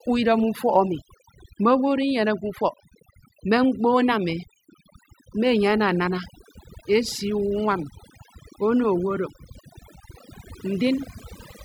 idem ufọk emi, me owu do inyeneke ufọk me mkpo anam e me enye anana, esi unwam ono owu oro. Ndin